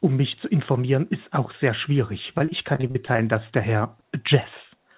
um mich zu informieren, ist auch sehr schwierig, weil ich kann Ihnen mitteilen, dass der Herr Jeff,